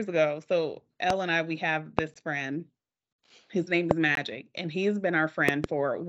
ago, so L and I, we have this friend. His name is Magic, and he's been our friend for